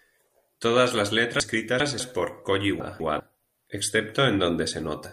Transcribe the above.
Todas las letras escritas por Kōji Wada, excepto en donde se nota.